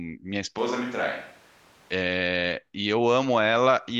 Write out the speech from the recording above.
um- minha esposa me trai. É, e eu amo ela e